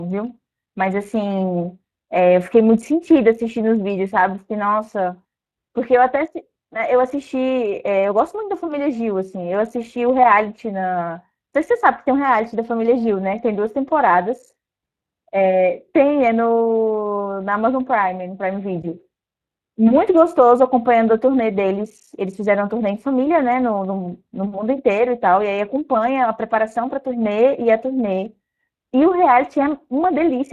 óbvio. Mas assim, é, eu fiquei muito sentida assistindo os vídeos, sabe? Fiquei, nossa. Porque eu até. assi- né, Eu assisti. é, eu gosto muito da família Gil, assim. Eu assisti o reality na. Não sei se você sabe que tem um reality da família Gil, né? Que tem duas temporadas. é, Tem, é no, na Amazon Prime, no Prime Video. Muito gostoso acompanhando a turnê deles. Eles fizeram a turnê em família, né, no, no, no mundo inteiro e tal. E aí acompanha a preparação para a turnê e a turnê. E o reality é uma delícia